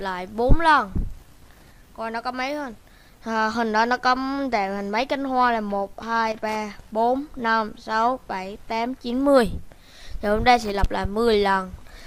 lại 4 lần coi nó có mấy hơn à, hình đó nó có đèn hình mấy cánh hoa là 1, 2, 3, 4, 5, 6, 7, 8, 9, 10 thì hôm nay sẽ lập lại 10 lần